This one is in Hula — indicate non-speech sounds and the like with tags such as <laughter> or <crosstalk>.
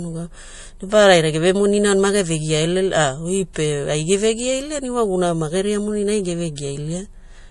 vanuga, varaira geve monina mage vegia lealeana, <hesitation> oi pe ai gevegia iliana ewagumona mageria moni ai geve gia iliana